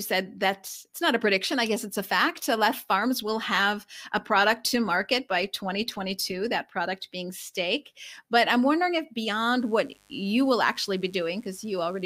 said that it's not a prediction, I guess it's a fact. Aleph Farms will have a product to market by 2022, that product being steak. But I'm wondering if beyond what you will actually be doing, because you already